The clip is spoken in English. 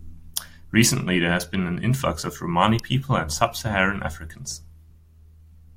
Recently, there has been an influx of Romani people and Sub-Saharan Africans.